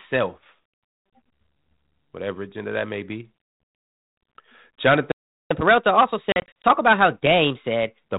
itself, whatever agenda that may be. Jonathan Peralta also said, talk about how Dame said the